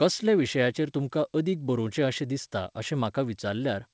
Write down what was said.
कसल्या विशयाचेर तुमकां अदीक बरोवचें अशें दिसता अशें म्हाका विचारल्यार,